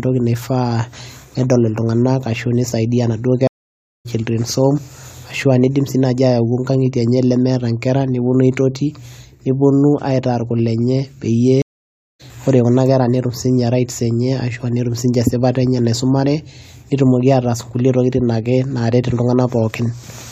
entoki naifaa nedol iltung'anak ashu nisaidia inaduo children's home ashua nidim sii naaji ayau inkang'itie enye lemeeta inkera neponu aitoti neponu aitaa irkulenye peyie ore kuna kera netum sininye rights enye ashua netum sinche esipata enye naisumare netumoki ataas kulie tokitin ake naret iltung'anak pookin.